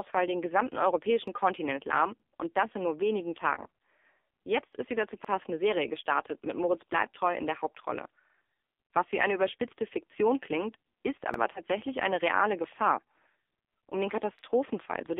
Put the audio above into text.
den gesamten europäischen Kontinent lahm und das in nur wenigen Tagen. Jetzt ist die dazu passende Serie gestartet mit Moritz Bleibtreu in der Hauptrolle. Was wie eine überspitzte Fiktion klingt, ist aber tatsächlich eine reale Gefahr – um den Katastrophenfall so